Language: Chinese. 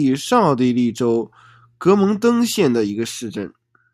上奥地利州格蒙登县的一个市镇。